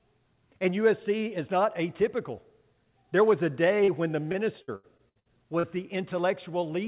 And USC is not atypical. There was a day when the minister was the intellectual